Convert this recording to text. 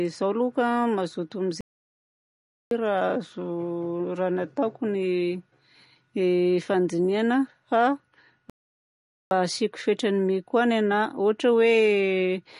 zaho loka mazoto mijery raha azo- raha nataoko ny fandinihana fa, fa mba asiako fetrany mi koa ny anahy. Ohatra hoe